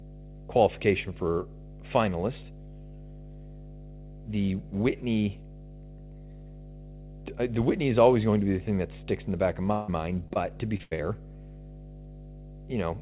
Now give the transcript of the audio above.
qualification for finalist. The Whitney uh, the Whitney is always going to be the thing that sticks in the back of my mind, but to be fair, you know,